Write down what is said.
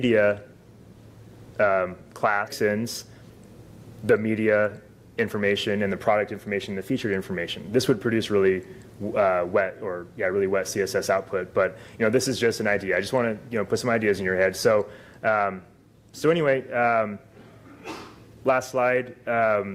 media um, class mixins the media information and the product information the featured information. This would produce really uh, wet or yeah, really wet CSS output. But you know, this is just an idea. I just want to you know put some ideas in your head. So um, so anyway, um, last slide. Um,